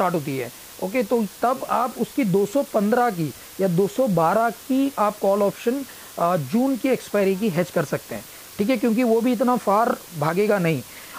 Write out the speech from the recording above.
start होती है okay तो तब आप उसकी 215 की या 212 की आप कॉल ऑप्शन जून की एक्सपायरी की हैच कर सकते हैं ठीक है क्योंकि वो भी इतना फार भागेगा नहीं